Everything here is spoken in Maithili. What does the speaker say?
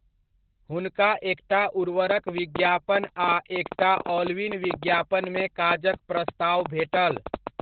हुनका एकटा उर्वरकक विज्ञापन आ एकटा ऑलविन विज्ञापनमे काजक प्रस्ताव भेटल।